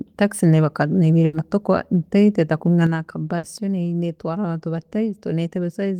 taxi niyo motoka entaito etakwiingana na baasi, so netwaara abantu bataito, netwaara size yaayo